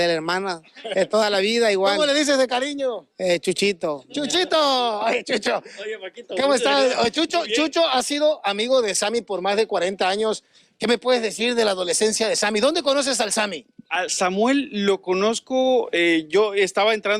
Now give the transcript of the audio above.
de la hermana, de toda la vida igual. ¿Cómo le dices de cariño? Eh, Chuchito. ¡Chuchito! Oye, Chucho. Oye, Paquito. ¿Cómo estás? Chucho, Chucho ha sido amigo de Sammy por más de 40 años. ¿Qué me puedes decir de la adolescencia de Sammy? ¿Dónde conoces al Sammy? a Samuel lo conozco, eh, yo estaba entrando